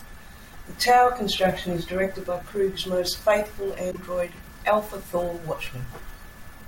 The tower construction is directed by Krug's most faithful android, Alpha Thor Watchman.